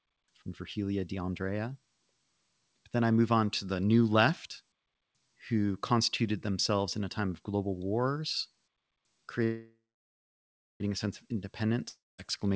from Virgilia D'Andrea. But then I move on to the New Left, who constituted themselves in a time of global wars, creating a sense of independence exclamations